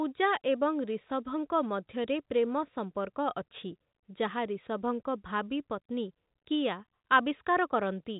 ପୂଜା ଏବଂ ରିଷଭଙ୍କ ମଧ୍ୟରେ ପ୍ରେମ ସମ୍ପର୍କ ଅଛି, ଯାହା ରିଷଭଙ୍କ ଭାବୀ ପତ୍ନୀ କିଆ ଆବିଷ୍କାର କରନ୍ତି ।